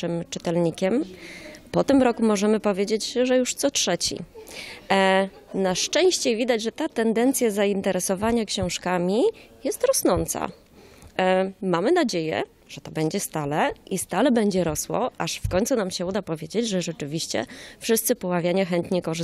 czytelnikiem. Po tym roku możemy powiedzieć, że już co trzeci. E, na szczęście widać, że ta tendencja zainteresowania książkami jest rosnąca. E, mamy nadzieję, że to będzie stale i stale będzie rosło, aż w końcu nam się uda powiedzieć, że rzeczywiście wszyscy poławianie chętnie